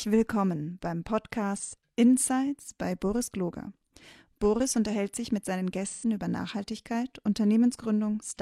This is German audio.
willkommen beim Podcast Insights bei Boris Gloger. Boris unterhält sich mit seinen Gästen über Nachhaltigkeit, Unternehmensgründung,